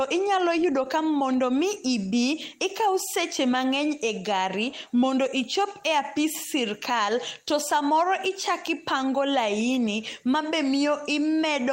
inyalo yudo ka mondomi ibi ikao seche mang'eny e gari mondo ichop e apis sirkal, to samoro ichak ipango laini, ma be miyo imedo